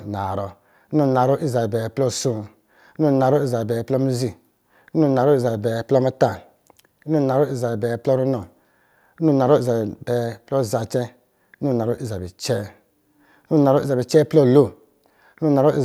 narɔ, runo narɔ ɔsɔ̄ zabɛ abɛɛ plɔ asoo, runo narɔ ɔsɔ̄ zabɛ abɛɛ plɔ mizi, runo narɔ ɔsɔ̄ zabɛ abɛɛ plɔ muta, runo narɔ ɔsɔ̄ zabɛ abɛɛ plɔ ranɔ, runo narɔ ɔsɔ̄ zabɛ abɛɛ plɔ zacɛ, runo narɔ ɔsɔ̄ zabɛ abɛɛ plɔ acɛɛ, runo narɔ ɔsɔ̄ zabɛ acɛɛ plɔ lo, runo narɔ ɔsɔ̄